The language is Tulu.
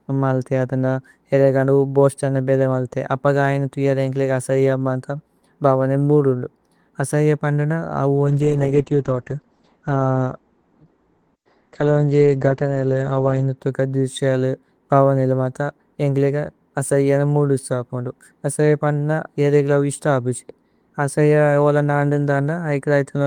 മലഥേ അതന്ദ ഏന്കേലേകേ അനു ബോര്സ്തന ബേല മലഥേ അപഗയന। തുഇയര ഏന്കേലേകേ ആസൈയ ഭവന ഭവന। മുദു ഉന്ദു ആസൈയ പന്ദന അവു ഉന്ജ നേഗതിവേ। ഥോഉഘ്ത് കല ഉന്ജ ഗതനേല। അവയന തുകദ്രിശേല ഭവനേല മത ഏന്കേലേകേ। ആസൈയ ന മുദു സ്തര്ത ആപുന്ദു ആസൈയ പന്ദന। ഏന്കേലേകേ ലൌ ഇശ്ത ആപുജി ആസൈയ ഓല നന്ദന്ദ। അന കല